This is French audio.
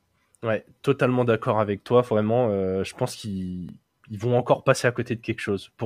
Ouais, totalement d'accord avec toi. Vraiment, euh, je pense qu'ils vont encore passer à côté de quelque chose. Pour